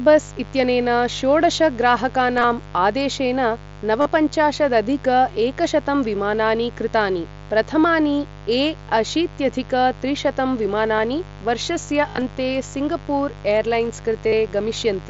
Airbus इत्यनेन षोडश ग्राहकानाम् आदेशेन नवपञ्चाशदधिक एकशतं विमानानि कृतानि, प्रथमानि ए अशीत्यधिक त्रिशतं विमानानि वर्षस्य अन्ते सिङ्गपूर् एर्लैन्स् कृते गमिष्यन्ति।